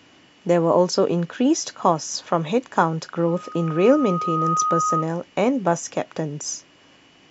there were also increased costs from headcount growth in rail maintenance personnel and bus captains